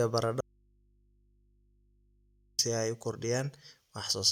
baradhada si ay u kordhiyaan wax soo